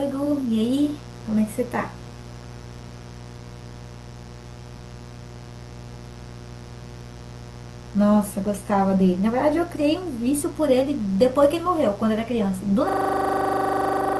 Gu, e aí? Como é que você tá? Nossa, gostava dele. Na verdade, eu criei um vício por ele depois que ele morreu, quando eu era criança. Do